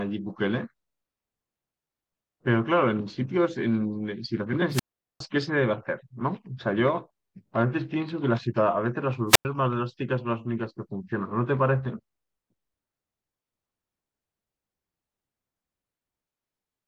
Nayib Bukele, Pero claro, en sitios, en situaciones ¿qué se debe hacer? ¿No? O sea, yo a veces pienso que las, situa- a veces las soluciones más drásticas son las únicas que funcionan, ¿no te parece?